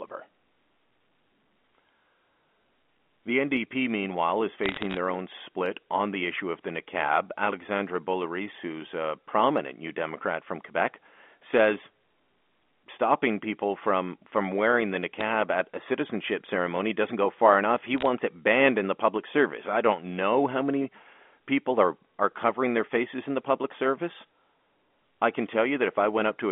Oliver. The NDP, meanwhile, is facing their own split on the issue of the niqab. Alexandre Boulerice, who's a prominent New Democrat from Quebec, says stopping people from, from wearing the niqab at a citizenship ceremony doesn't go far enough. He wants it banned in the public service. I don't know how many people are, are covering their faces in the public service. I can tell you that if I went up to